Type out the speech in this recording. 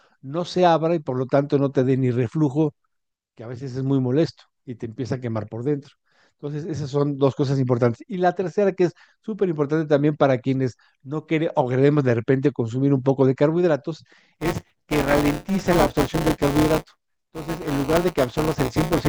no se abra y por lo tanto no te dé ni reflujo, que a veces es muy molesto y te empieza a quemar por dentro. Entonces, esas son dos cosas importantes. Y la tercera, que es súper importante también para quienes no quieren o queremos de repente consumir un poco de carbohidratos, es que ralentiza la absorción del carbohidrato. Entonces, en lugar de que absorbas el 100%